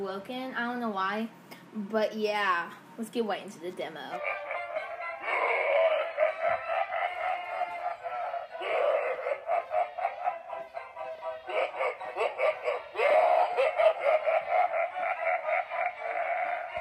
broken. I don't know why. But yeah, let's get right into the demo.